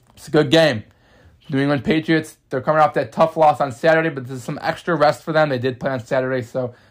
it's a good game. New England Patriots, they're coming off that tough loss on Saturday, but there's some extra rest for them. They did play on Saturday, so